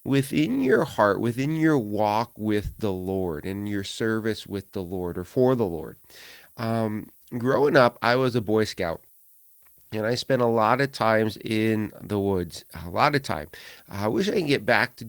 within your heart, within your walk with the Lord, in your service with the Lord or for the Lord? Um, growing up, I was a Boy Scout and I spent a lot of times in the woods, a lot of time. I wish I can get back to